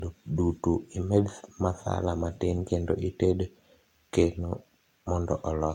dutu imed masala matin kendo ited keno mondo olosre